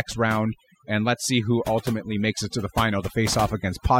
next round, and let's see who ultimately makes it to the final to face off against Pod